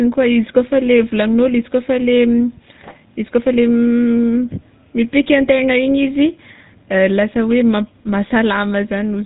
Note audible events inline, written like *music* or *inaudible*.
igny kôfa le volagnin'olo izy kôfa le izy kôfa le *hesitation* mipika antegna igny izy lasa hoe mamp- mahasalama zagny ozy